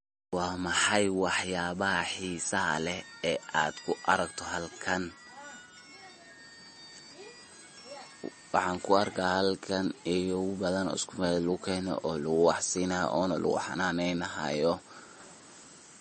Waa maxay waxyaabaha xiisaha leh ee aad ku aragto halkan, waaxan kuarka halkan eyow bathan o iskumeel lagukene, o lagu waax siinaayo onaa lagu xananeynayo.